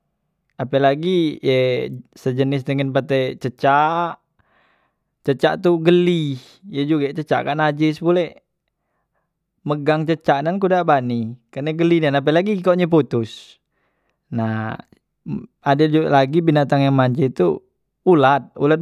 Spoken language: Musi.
apelagi ye sejenis dengan pate cecak, cecak tu geli ye juge cecak kak najis pule megang cecak nian ku dak bani karne gali nian apelagi ekornyo potos nah ade juge lagi binatang yang manci tu ulat, ulat